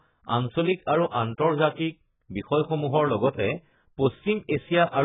আঞ্চলিক আৰু আন্তৰ্জাতিক বিষয়সমূহৰ লগতে পশ্চিম এছিয়া